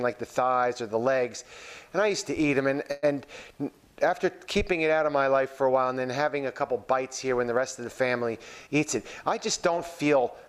like the thighs or the legs. And I used to eat them. And, and after keeping it out of my life for a while and then having a couple bites here when the rest of the family eats it, I just don't feel